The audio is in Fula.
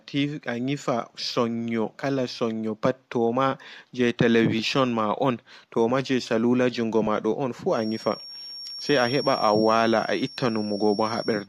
nyifa kala sonyo kala sonyo pat toma jei television ma on jei salula jungo ɗo on fu a nyifa se a heɓa a wala a itta numugo ɓo ha ɓer'nɗe